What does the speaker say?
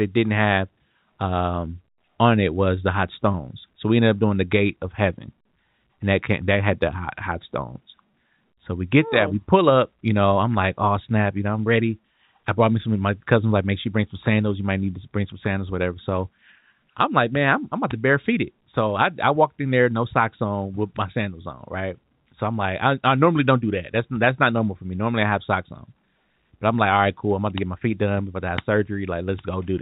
it didn't have um, on it was the hot stones. So we ended up doing the Gate of Heaven, and that can that had the hot hot stones. So we get that. Hmm. We pull up. You know, I'm like, oh snap! You know, I'm ready. I brought me some. My cousin was like, make sure you bring some sandals. You might need to bring some sandals, whatever. So I'm like, man, I'm, I'm about to barefoot it. So I, I walked in there, no socks on, with my sandals on, right? So I'm like, I, I normally don't do that. That's that's not normal for me. Normally I have socks on. But I'm like, all right, cool. I'm about to get my feet done, I'm about to have surgery. Like, let's go do